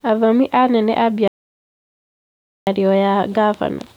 Athomi anene a mbiathara mĩario ya ngabana